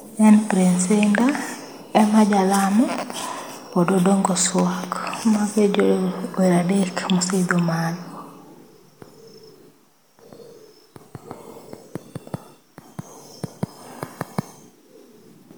Prince Hinda, Emma Jalamo kod Odongo Swag , mago e jower adek ma osee idho malo.